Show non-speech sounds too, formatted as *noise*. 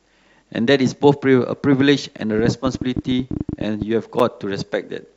and that is both a *unintelligible* privilege and a responsibility and you've got to respect that